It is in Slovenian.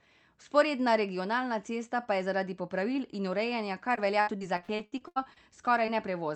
Vzporedna regionalna cesta pa je zaradi popravil in urejanja, kar velja tudi za keltiko, skoraj neprevozna.